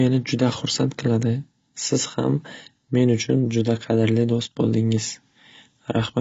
meni juda xursand qiladi siz ham men uchun juda qadrli do'st bo'ldingiz raxmat